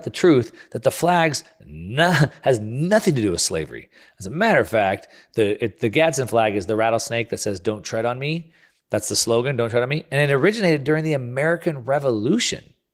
the truth that the flags no, has nothing to do with slavery. As a matter of fact, the it, the Gadsden flag is the rattlesnake that says "Don't tread on me." That's the slogan, "Don't tread on me," and it originated during the American Revolution.